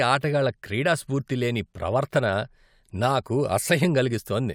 ఆటగాళ్ళ క్రీడాస్పూర్తి లేని ప్రవర్తన నాకు అసహ్యం కలిగిస్తోంది.